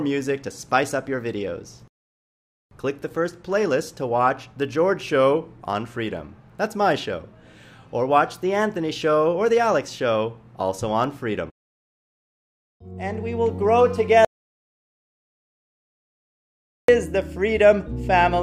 music to spice up your videos. Click the first playlist to watch The George Show on Freedom. That's my show. Or watch The Anthony Show or The Alex Show, also on Freedom. And we will grow together is the Freedom Family.